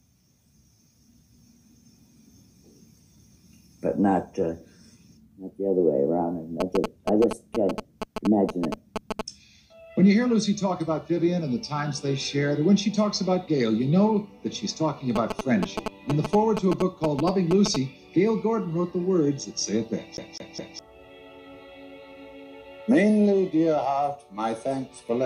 but not uh, not the other way around. And I just I just can't imagine it. When you hear Lucy talk about Vivian and the times they shared, when she talks about Gale, you know that she's talking about friendship. In the foreword to a book called Loving Lucy, Gale Gordon wrote the words that say it best. Mainly, dear heart, my thanks for